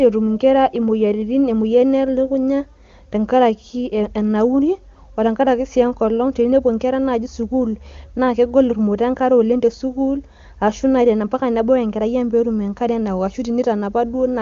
etum inkera imoyiaritin, emoyian elukunya, tenkaraki enauri, otenkaraki sii enkolong',tenepuo nkera naaji sukuul, naa kegol tum nkera enkare te sukuul ashu mpaka nebau enkerai ang',pee etum enare naok, ashu tenitanapa duoo